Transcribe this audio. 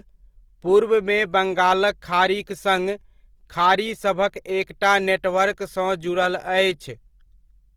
पूर्वमे बंगालक खाड़ीक सङ्ग खाड़ीसभक एकटा नेटवर्कसँ जुड़ल अछि।